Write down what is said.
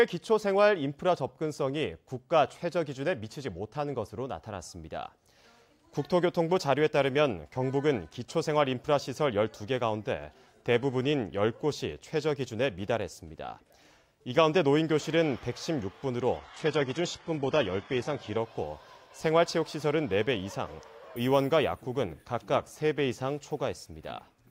기초생활 인프라 접근성이 국가 최저 기준에 미치지 못하는 것으로 나타났습니다. 국토교통부 자료에 따르면 경북은 기초생활 인프라 시설 12개 가운데 대부분인 10곳이 최저 기준에 미달했습니다. 이 가운데 노인교실은 116분으로 최저 기준 10분보다 10배 이상 길었고 생활체육시설은 4배 이상, 의원과 약국은 각각 3배 이상 초과했습니다.